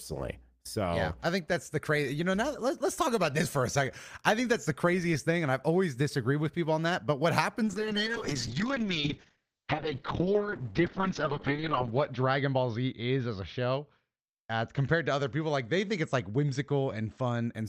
personally. So yeah, I think that's the crazy. You know, now let's let's talk about this for a second. I think that's the craziest thing, and I've always disagreed with people on that. But what happens there, Nano, is you and me have a core difference of opinion on what Dragon Ball Z is as a show uh, compared to other people. Like they think it's like whimsical and fun and